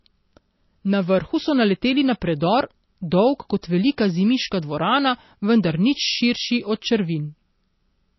Na vrhu so naleteli na predor, dolg kot velika zimiška dvorana, vendar nič širši od črvin.